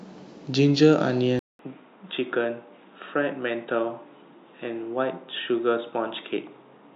Ginger Onions Chicken Fried mantou and White Sugar Sponge Cake